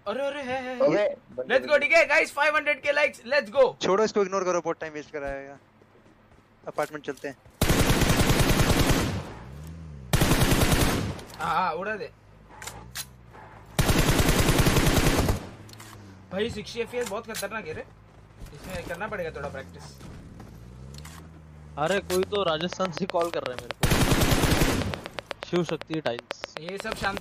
अरे अरे है है लेट्स गो ठीक है गाइस 500 के लाइक्स लेट्स गो छोड़ो इसको इग्नोर करो बहुत टाइम वेस्ट कर रहा है यार अपार्टमेंट चलते हैं आ, हाँ, आ, हाँ, उड़ा दे भाई सिक्सटी एफ बहुत खतरनाक है रे इसमें करना पड़ेगा थोड़ा प्रैक्टिस अरे कोई तो राजस्थान से कॉल कर रहा है मेरे को शिव शक्ति टाइल्स ये सब